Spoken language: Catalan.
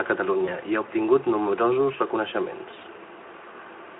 de Catalunya, i ha obtingut nombrosos reconeixements.